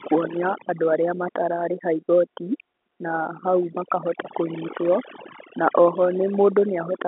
kuona andũ arĩa matararĩha igooti, na hau makahota kũnyitwo na oho mũndũ nĩ ahotaga